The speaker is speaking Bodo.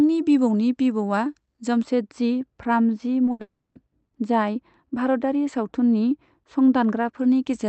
बिबौनि बिबौआ जमशेदजि फ्रामजि मदानमोन, जाय भारतारि सावथुननि संदानग्राफोनि गेजेराव